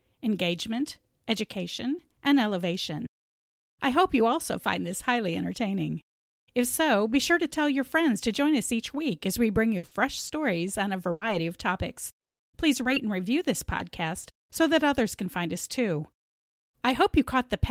engagement, education, and elevation. I hope you also find this highly entertaining. If so, be sure to tell your friends to join us each week as we bring you fresh stories on a variety of topics. Please rate and review this podcast so that others can find us too. I hope you caught the